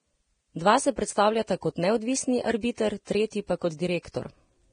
Dva se predstavljata kot neodvisni arbiter, tretji pa kot direktor.